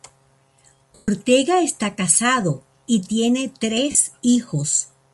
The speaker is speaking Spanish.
Ortega está casado y tiene tres hijos.